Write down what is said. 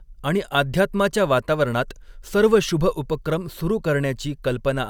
आणि अध्यात्माच्या वातावरणात सर्व शुभ उपक्रम सुरू करण्याची कल्पना